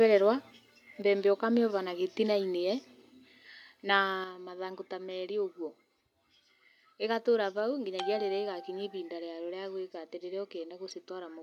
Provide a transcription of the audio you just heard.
ikohererwo mbembe ũkamĩoha na gĩtina-inĩ na mathangũ ta merĩ ũguo ĩgatũra hau nginyagia rĩrĩa ĩgakinya ihinda rĩayo rĩa gũcitwara